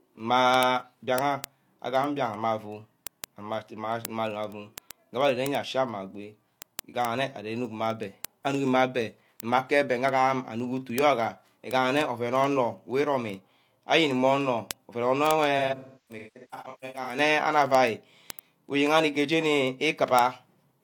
mani enwe egod-egod